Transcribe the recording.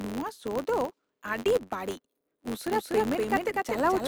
ᱱᱚᱶᱟ ᱥᱚ ᱫᱚ ᱟᱹᱰᱤ ᱵᱟᱹᱲᱤᱡ ᱾ ᱩᱥᱟᱹᱨᱟ ᱯᱮᱢᱮᱱᱴ ᱠᱟᱛᱮᱫ ᱪᱟᱞᱟᱣ